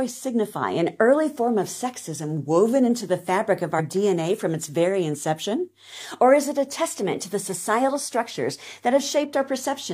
signify an early form of sexism woven into the fabric of our DNA from its very inception? Or is it a testament to the societal structures that have shaped our perceptions